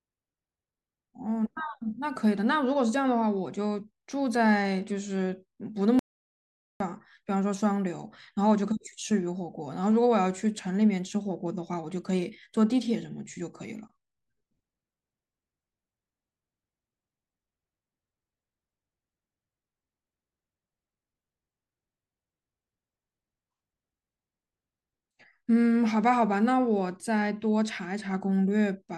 嗯那可以的。那如果是这样的话，我就住在就是不那么方，比方说双流，然后我就可以去吃鱼火锅。然后如果我要去城里面吃火锅的话，我就可以坐地铁什么去就可以了。嗯，好吧，好吧，那我再多查一查攻略吧，